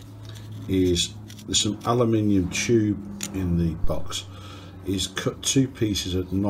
is there's some aluminium tube in the box is cut two pieces at